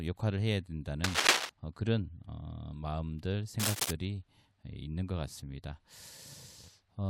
역할을 해야 된다는 어, 그런 어, 마음들 생각들이 있는 것 같습니다.